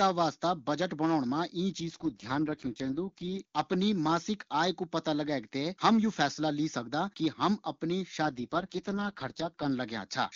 वास्ता बजट बणोण मा ईं चीज कू ध्यान रखयूँ चैन्दु कि अपणी मासिक आय कू पता लगैक हम यू फैसला ली सकदा कि हम अपणी शादी मा कितना खर्चा करन लगयाँ छा।